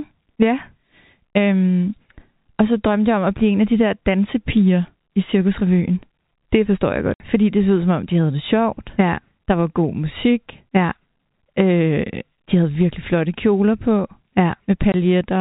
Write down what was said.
Ja. Øhm, og så drømte jeg om at blive en af de der dansepiger i cirkusrevyen. Det forstår jeg godt. Fordi det så ud som om, de havde det sjovt. Ja. Der var god musik. Ja. Øh, de havde virkelig flotte kjoler på. Ja. Med paljetter